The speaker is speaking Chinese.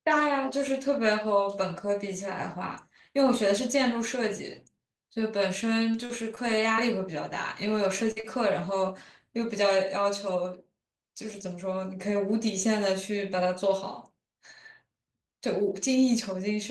大呀，就是特别和我本科比起来的话，因为我学的是建筑设计，就本身就是课业压力会比较大，因为有设计课，然后又比较要求，就是怎么说，你可以无底线的去把它做好，就无精益求精